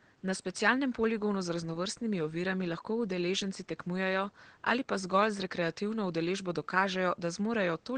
Na specialnem poligonu z raznovrstnimi ovirami lahko udeleženci tekmujejo ali pa zgolj z rekreativno udeležbo dokažejo, da zmorejo